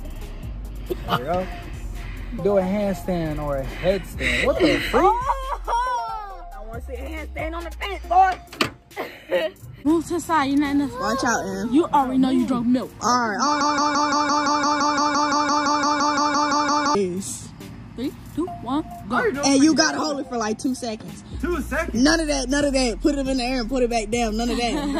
There you go. Do a handstand or a headstand. What the freak? I want to see a handstand on the fence, boy. Move to the side. You're not in the. Watch out, man! You already know you drunk milk. All right, all is. Three, two, one, go. And you gotta hold it for like two seconds. Two seconds? None of that, none of that. Put it in the air and put it back down. None of that.